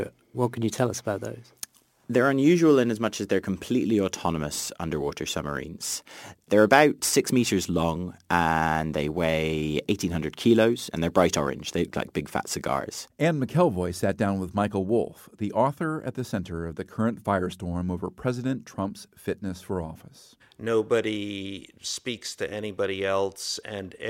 what can you tell us about those? They're unusual in as much as they're completely autonomous underwater submarines. They're about six meters long and they weigh 1,800 kilos and they're bright orange. They look like big fat cigars. Anne McElvoy sat down with Michael Wolff, the author at the center of the current firestorm over President Trump's fitness for office. Nobody speaks to anybody else and